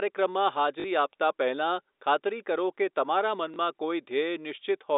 કાર્યક્રમમાં હાજરી આપતા પહેલાં, ખાતરી કરો કે તમારા મનમાં કોઈ ધ્યેય નિશ્ચિત